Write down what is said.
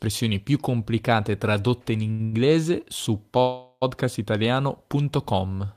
espressioni più complicate tradotte in inglese su podcastitaliano.com.